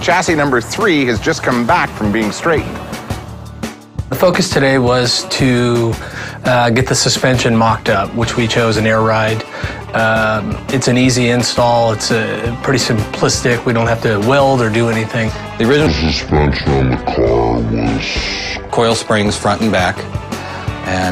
chassis number three has just come back from being straightened. The focus today was to uh, get the suspension mocked up, which we chose an air ride. Um, it's an easy install. It's a, uh, pretty simplistic. We don't have to weld or do anything. The original suspension on the car was coil springs front and back, and